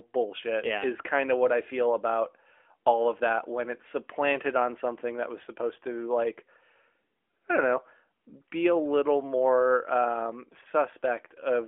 bullshit yeah. is kind of what i feel about all of that when it's supplanted on something that was supposed to like i don't know be a little more um, suspect of